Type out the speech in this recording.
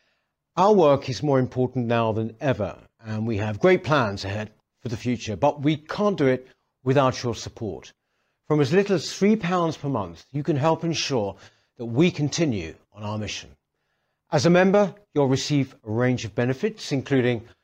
Our work is more important now than ever, and we have great plans ahead for the future, but we can't do it without your support. From as little as £3 per month, you can help ensure that we continue on our mission. As a member, you'll receive a range of benefits, including